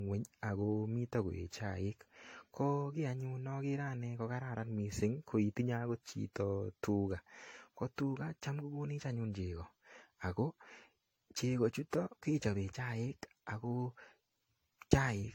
akomito koeei chaik. Ko anyun nagere anyun nagere ane kokararan mising koitinye akot chito akot tuga. Ko tuga cham kokonech anyun cheko, ako cheko chutok kechobe chaik ako chaik